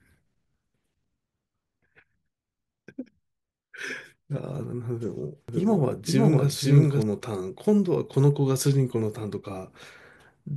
いやーなのでもう今は自分が主人公のターン、今度はこの子が主人公のターンとか、